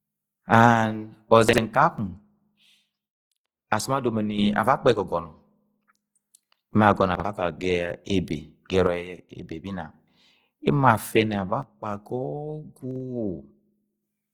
and ọzạng kakọng asọm adomon. avakpa ẹgọgọnọ, emo agono avakpa ga ebe ga ẹrọi ebe bẹ Inang emo afe ni avakpa ga ọgwu